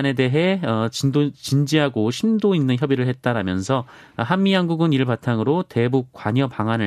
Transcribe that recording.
대해 어, 진도, 진지하고 심도 있는 협의를 했다라면서 한미 양국은 이를 바탕으로 대북 관여 방안을